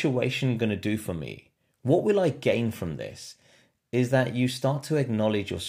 situation going to do for me? What will I gain from this? Is that you start to acknowledge your